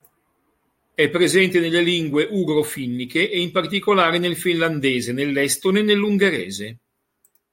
È presente nelle lingue ugro-finniche, e in particolare nel finlandese, nell'estone e nell'ungherese.